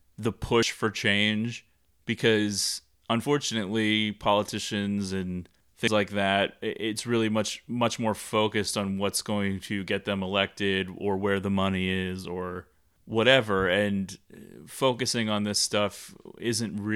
the push for change because unfortunately politicians and things like that it's really much much more focused on what's going to get them elected or where the money is or whatever and focusing on this stuff isn't